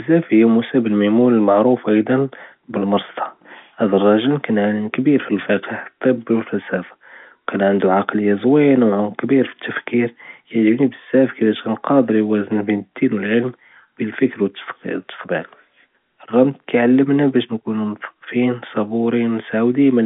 בּזזאף הִי מוסא בֶּן מֵימוּן לִמַעְרוּף אַיְצָאן בִּאלמַרִסְטָא, האד רָאגֶ'ל כָּאן עָאלֶם כְּבִּיר פִּי אלפִקְה, טִבּ, וּלפַלְסַפָה, כָּאן ענדוּ עַקלִיָה זוּוִיְנָה וּעְמֶק כְּבִּיר פִּתְפְכִּיר, כָּאן כּיַעזבּנִי בּזזאף כִּיפאש כָּאן קָאדֶר כּיַוָאזֶן בּין דִין וּלעִילְם, פִכְּר וּתּטְבִּיק, אלרבּט כּיַעלְמנָא בּאש נְכוּנוּ מתּקָּפִין, צְבּוּרִין, מְתוּעְוִדִין מן